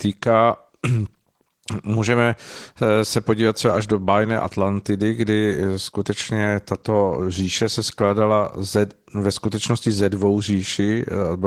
týká Můžeme eh, se podívat třeba až do bájné Atlantidy, kdy eh, skutečně tato říše se skládala ze, ve skutečnosti ze dvou říši. Eh,